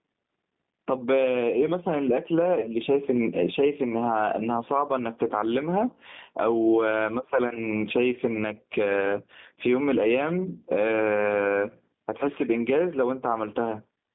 طب آه، ايه مثلا الأكلة اللي شايف إن شايف إنها إنها صعبة إنك تتعلمها أو آه، مثلا شايف إنك آه، في يوم من الأيام آه، هتحس بإنجاز لو أنت عملتها